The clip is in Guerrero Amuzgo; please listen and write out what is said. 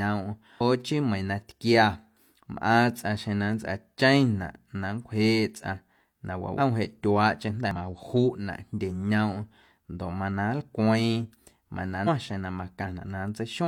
jndyeñoomꞌm joꞌ chii meiiⁿ tquiaⁿ mꞌaaⁿ tsꞌaⁿ xeⁿ na nntsꞌaacheⁿnaꞌ na nncwjeeꞌ tsꞌaⁿ na jom jeꞌ tyuaaꞌcheⁿ jnda̱ majuꞌnaꞌ jndye ñoomꞌm ndoꞌ mana nlcweeⁿ mana xeⁿ na macaⁿnaꞌ na nntseixuaⁿ